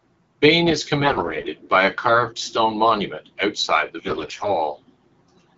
Bain is commemorated by a carved stone monument outside the village hall.